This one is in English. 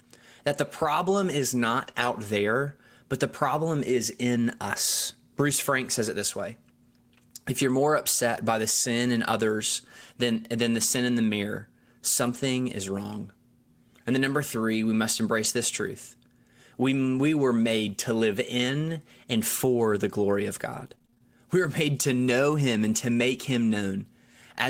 that the problem is not out there, but the problem is in us. Bruce Frank says it this way If you're more upset by the sin in others than, than the sin in the mirror, something is wrong. And then, number three, we must embrace this truth. We, we were made to live in and for the glory of God. We were made to know Him and to make Him known. As